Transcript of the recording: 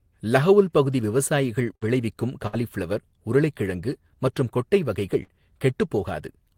லஹவுல் பகுதி விவசாயிகள் விளைவிக்கும் காலிஃபிளவர், உருளைக்கிழங்கு மற்றும் கொட்டை வகைகள் கெட்டுப் போகாது,